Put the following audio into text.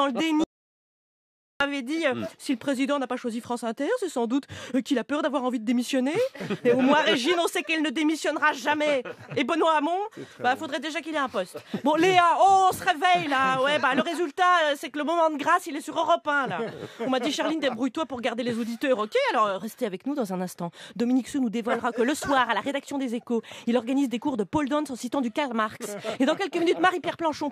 le déni, m'avez dit euh, mm. si le président n'a pas choisi France Inter, c'est sans doute euh, qu'il a peur d'avoir envie de démissionner. Et au moins, Régine, on sait qu'elle ne démissionnera jamais. Et Benoît Hamon, bah, il faudrait déjà qu'il ait un poste. Bon, Léa, oh, on se réveille, là. Ouais, bah, le résultat, euh, c'est que le moment de grâce, il est sur Europe 1, là. On m'a dit, Charline, débrouille-toi pour garder les auditeurs, ok Alors, restez avec nous dans un instant. Dominique Seux nous dévoilera que le soir, à la rédaction des Échos, il organise des cours de Paul Donne en citant du Karl Marx. Et dans quelques minutes, Marie-Pierre Planchon